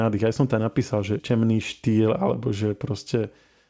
nádych. Aj som tam napísal, že temný štýl, alebo že proste